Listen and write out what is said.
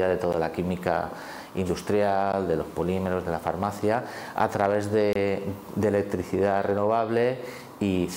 de toda la química industrial, de los polímeros, de la farmacia, a través de, electricidad renovable y